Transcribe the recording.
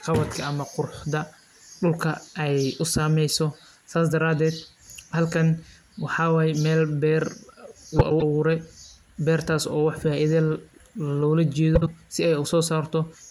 oo dulka ayey sameysa oo halkan waxa waye meel beer luguaaburo oo faido logahedo ookadib